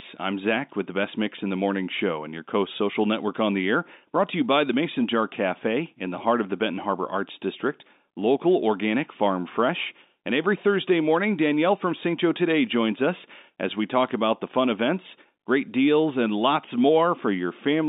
I'm Zach with the best mix in the morning show and your Coast Social Network on the air. Brought to you by the Mason Jar Cafe in the heart of the Benton Harbor Arts District. Local, organic, farm fresh. And every Thursday morning, Daniele from St. Joe Today joins us as we talk about the fun events Great deals and lots more for your family